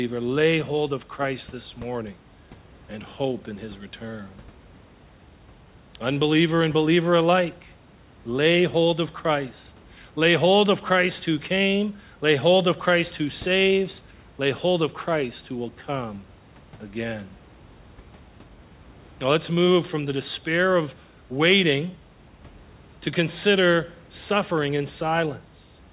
believer, lay hold of Christ this morning and hope in his return. Unbeliever and believer alike, lay hold of Christ Lay hold of Christ who came, lay hold of Christ who saves, lay hold of Christ who will come again. Now let's move from the despair of waiting to consider suffering in silence.